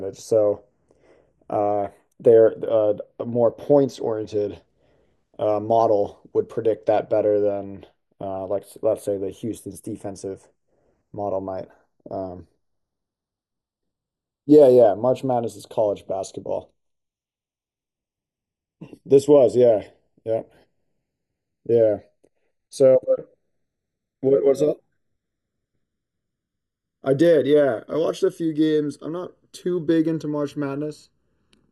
So uh, they're uh, a more points-oriented uh, model would predict that better than uh, like let's say the Houston's defensive model might. Um, yeah, yeah. March Madness is college basketball. This was, yeah, yeah, yeah. So what, what's up? I did, yeah. I watched a few games. I'm not too big into March Madness.